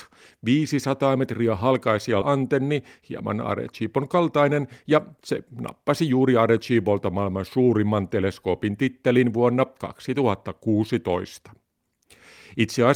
500 metriä halkaisijaltaan antenni, hieman Arecibon kaltainen, ja se nappasi juuri Arecibolta maailman suurimman teleskoopin tittelin vuonna 2016. Itse